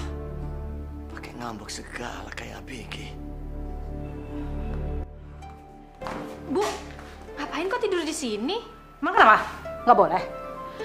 Pakai ngambek segala kayak ABG. Bu, ngapain kok tidur di sini? Emang kenapa? Nggak boleh.